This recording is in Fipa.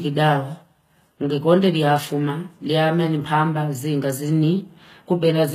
dawa. Mkikonde liyafuma, liyame ni mhamba, zingazini. Kupena